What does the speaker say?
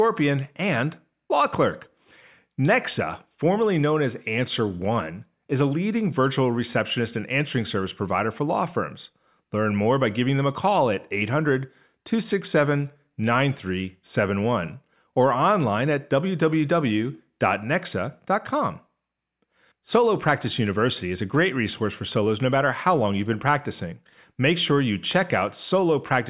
Scorpion, and Law Clerk. Nexa, formerly known as Answer One, is a leading virtual receptionist and answering service provider for law firms. Learn more by giving them a call at 800 267 9371 or online at www.nexa.com. Solo Practice University is a great resource for solos no matter how long you've been practicing. Make sure you check out